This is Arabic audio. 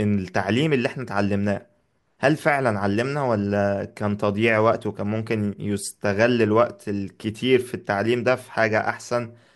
التعليم اللي احنا اتعلمناه هل فعلا علمنا ولا كان تضييع وقت وكان ممكن يستغل الوقت الكتير في التعليم ده في حاجة أحسن